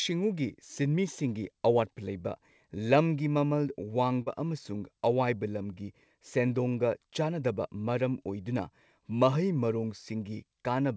ꯁꯤꯡꯎꯒꯤ ꯁꯤꯟꯃꯤꯁꯤꯡꯒꯤ ꯑꯋꯥꯠꯄ ꯂꯩꯕ, ꯂꯝꯒꯤ ꯃꯃꯜ ꯋꯥꯡꯕ ꯑꯃꯁꯨꯡ ꯑꯋꯥꯏꯕ ꯂꯝꯒꯤ ꯁꯦꯟꯗꯣꯡꯒ ꯆꯥꯅꯗꯕ ꯃꯔꯝ ꯑꯣꯏꯗꯨꯅ ꯃꯍꯩ ꯃꯔꯣꯡꯁꯤꯡꯒꯤ ꯀꯥꯟꯅꯕ